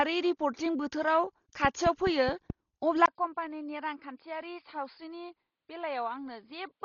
रिपर्टिं बोथोर खाथियाव फैयो, अब्ला कम्पानिनि रांखान्थियारि सावस्रिनि बेलायाव आंनो जेबो